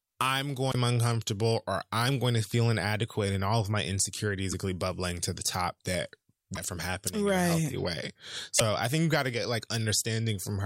I'm going them uncomfortable or I'm going to feel inadequate and all of my insecurities basically bubbling to the top that that from happening right. in a healthy way. So I think you got to get like understanding from